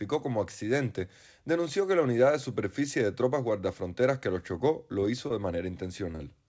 como accidente, denunció que la unidad de superficie de tropas guardafronteras que lo chocó lo hizo de manera intencional.